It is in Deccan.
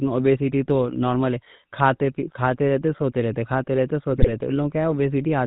اور کیڈنی ایشو بھی زیادہ رہتا۔ چاہیے کائیں یورینری چاہیے ایسا کہتے۔ اور اس کے ساتھ اوبیسیٹی تو نارمل ہے کھاتے رہتے، سوتے رہتے، کھاتے رہتے، سوتے رہتے، انہوں کو اوبیسیٹی آ